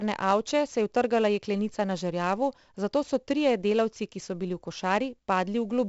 Avče se je utrgala jeklenica na žerjavu, zato so trije delavci, ki so bili v košari, padli v